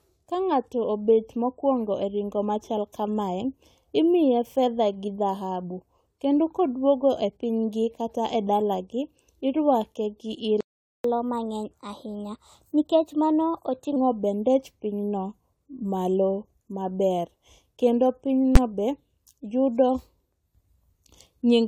ka ng'ato obet mokwongo e ringo machal kamae, imiye fedha gi dhahabu. Kendo koduogo e piny gi, kata e dala gi, irwake gi ilo mang'eny ahinya. Nikech mano oting'o bendech pinyno malo maber. Kendo piny no be yudo nying